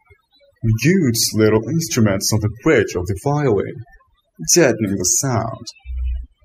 Mutes little instruments on the bridge of the violin, deadening the sound.